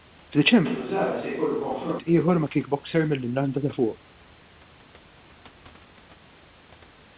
F'Diċembru Zahra se jkollu konfront ieħor ma' kickboxer mill-Irlanda ta' Fuq.